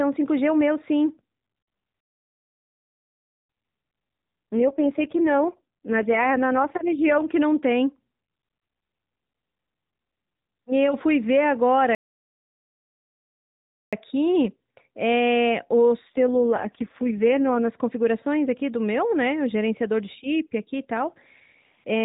cinco g o meu, sim. Eu pensei que não, mas é na nossa região que não tem. E eu fui ver agora aqui, é, o celular, que fui ver no- nas configurações aqui do meu, né? O gerenciador de chip aqui e tal.